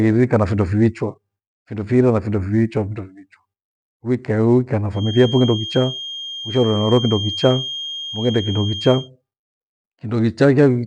munahirika na findo fiwichwa findo fira na findo viwichwa- findo viwichwa. Uikae uika na familia yapho kindo kicha, ushauriwa na wana wo kindo kichaa, mughende kindo kichaa. Kindo kichaa kya-